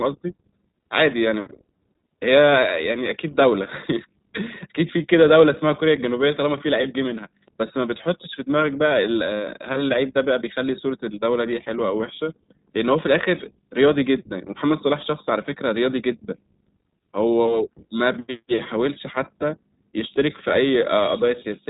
قصدي عادي يعني هي يعني اكيد دوله اكيد في كده دوله اسمها كوريا الجنوبيه طالما في لعيب جه منها بس ما بتحطش في دماغك بقى ال- هل اللعيب ده بقى بيخلي صوره الدوله دي حلوه او وحشه لان هو في الاخر رياضي جدا محمد صلاح شخص على فكره رياضي جدا هو ما بيحاولش حتى يشترك في اي آه، قضايا سياسيه